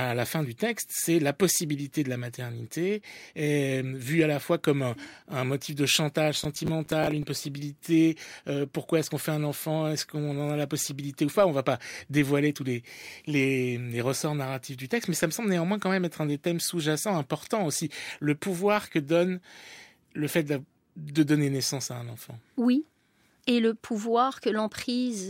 la fin du texte. C'est la possibilité de la maternité, et, euh, vue à la fois comme un, motif de chantage sentimental, une possibilité. Euh, pourquoi est-ce qu'on fait un enfant Est-ce qu'on en a la possibilité ou pas On va pas dévoiler tous les les les ressorts narratifs du texte, mais ça me semble néanmoins quand même être un des thèmes sous-jacents importants aussi, le pouvoir que donne le fait de, donner naissance à un enfant. Oui, et le pouvoir que l'emprise